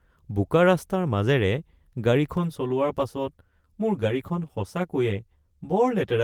বোকা ৰাস্তাৰ মাজেৰে গাড়ীখন চলোৱাৰ পাছত মোৰ গাড়ীখন সঁচাকৈয়ে বৰ লেতেৰা হৈ